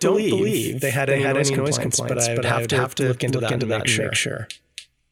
don't believe they had any noise complaints, but I would have to look into that and make sure.